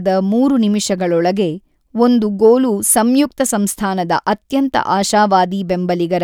ಮೂರು ನಿಮಿಷಗಳೊಳಗೆ ಒಂದು ಗೋಲು ಸಂಯುಕ್ತ ಸಂಸ್ಥಾನದ ಅತ್ಯಂತ ಆಶಾವಾದಿ ಬೆಂಬಲಿಗರ